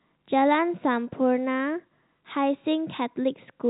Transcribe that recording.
Jalan Sampurna Hai Sing Catholic